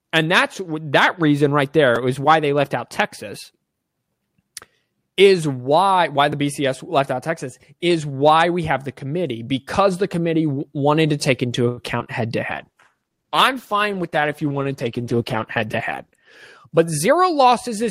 and that's that reason right there is why they left out Texas. Is why why the BCS left out Texas is why we have the committee because the committee w- wanted to take into account head to head. I'm fine with that if you want to take into account head to head. But zero losses is